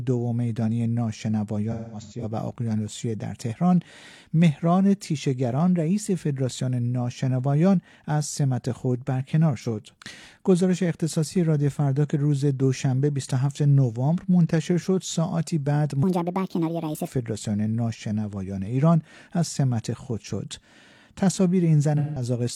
دوم میدانی ناشنوایان آسیا و اقیانوسیه در تهران مهران تیشگران رئیس فدراسیون ناشنوایان از سمت خود برکنار شد گزارش اختصاصی رادیو فردا که روز دوشنبه 27 نوامبر منتشر شد ساعتی بعد منجر به برکناری رئیس فدراسیون ناشنوایان ایران از سمت خود شد تصاویر این زن قزاقستانی